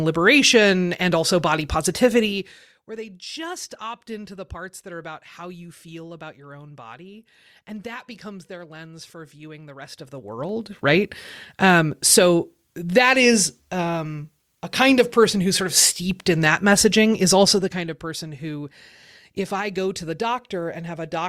liberation and also body positivity, where they just opt into the parts that are about how you feel about your own body. And that becomes their lens for viewing the rest of the world, right? Um, so that is. Um, a kind of person who's sort of steeped in that messaging is also the kind of person who if I go to the doctor and have a